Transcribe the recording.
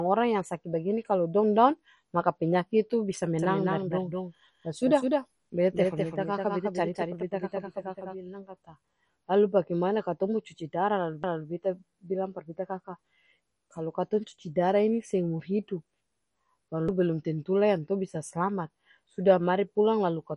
ora-orang yang saki bagini kalu dong doun maka penyaki tuh bisa menang dari dong lah sudah beta telfon beta kaka beta carita par beta kaka beta kaka bilang kata lalu bagimana katong mo cuci dara lalu beta bilang par beta kaka, kalu katong cuci dara ini seumur hidup, lalu belum tentu lai antua bisa slamat suda mari pulang lalu